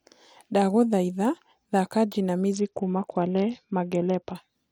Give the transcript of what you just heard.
ndagũthaĩtha thaka jinamizi kũma kwa le mangelepa